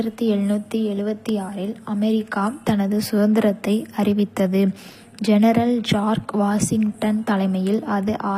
இல், America தனது சுதந்திரத்தை அறிவித்தது. ஜெனரல் ஜார்ஜ் வாஷிங்டன் தலைமையில், அது